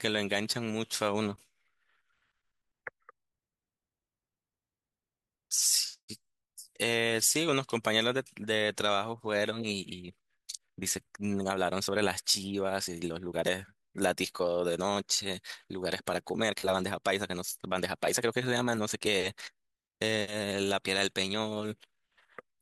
que lo enganchan mucho a uno. Sí, eh, sí, unos compañeros de, de trabajo fueron y, y dice, mm, hablaron sobre las chivas y los lugares, la disco de noche, lugares para comer, que la bandeja paisa, que no, s- bandeja paisa creo que se llama, no sé qué, eh, la piedra del Peñol.